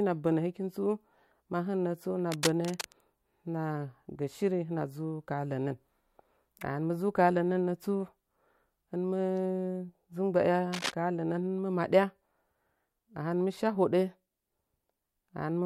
bənə hɨkin tsu, ma hɨnnətsu hɨnza bənə hɨnəa gə shiri hɨnəa dzuu ka ha lənən a hɨn mɨ dzulu kaha lənən hɨn mɨi dzuu ngba’ya lənən mɨ maɗya mɨ shaa huɗə ahɨnmɨ